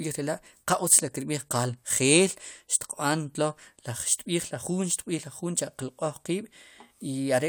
ri la' qa utz ri kirb'iij qal geel xtiq b'an tlo xtb'iij la juun cha' xtiq lq'ooj qiib' i